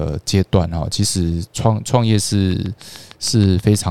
个阶段哈，其实创创业是是非常